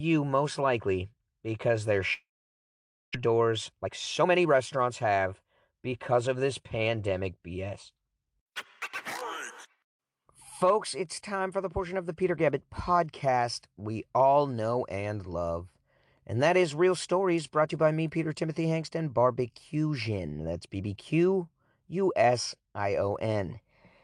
you, most likely, because they're doors like so many restaurants have because of this pandemic BS. Folks, it's time for the portion of the Peter Gabbett podcast we all know and love. And that is Real Stories, brought to you by me, Peter Timothy Hankston, Barbecusion. That's B B Q U S I O N.